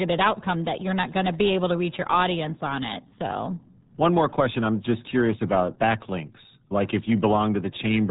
outcome, that you're not going to be able to reach your audience on it. So. One more question. I'm just curious about backlinks. Like if you belong to the chamber